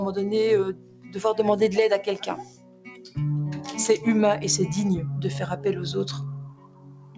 moment donné euh, devoir demander de l'aide à quelqu'un. C'est humain et c'est digne de faire appel aux autres.